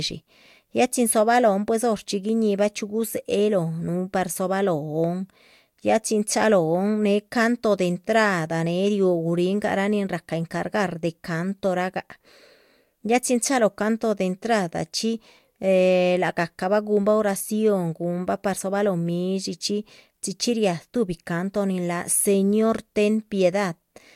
ya chin dzohóbalohon pues horchxí guinihbah chxíuh gudzéhe lóhnuh par dzóbalohon ya chin chalóhon néh canto de entrada néhe riú guríhgah rah nin rahca encargar. de cantoragah ya chin chalóho canto de entradachxí eh lac gahcabah guhunbah oración guhunbah par dzobalóho midshíchxi chxí chxí riáh stuhbi canto nin láha. señor ten piedad,